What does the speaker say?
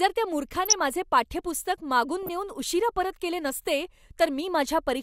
जर त्या मूर्खाने माझे पाठ्यपुस्तक मागून नेऊन उशिरा परत केले नसते तर मी माझ्या